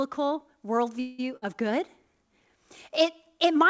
biblical worldview of good? It, it might